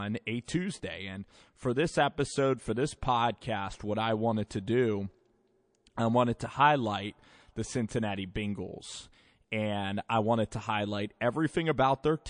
a Tuesday. And for this episode, for this podcast, what I wanted to do, I wanted to highlight the Cincinnati Bengals. And I wanted to highlight everything about their